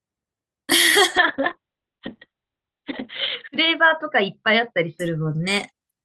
フレーバーとかいっぱいあったりするもんね。